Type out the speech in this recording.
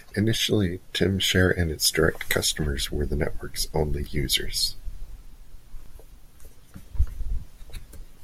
Initially, Tymshare and its direct customers were the network's only users.